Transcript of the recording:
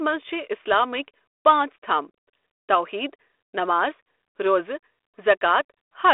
منٛز چھِ اِسلامٕکی پانٛژھ تَھم توحیٖد، نؠماز، روزٕ، زکات،